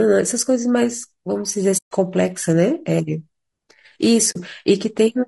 né, essas coisas mais, vamos dizer assim, complexa, né? É, isso, e que tem,